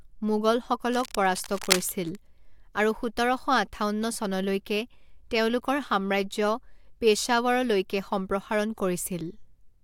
মোগলসকলক পৰাস্ত কৰিছিল আৰু সোতৰ শ আঠাৱন্ন চনলৈকে তেওঁলোকৰ সাম্ৰাজ্য পেশ্বাৱৰলৈকে সম্প্ৰসাৰণ কৰিছিল।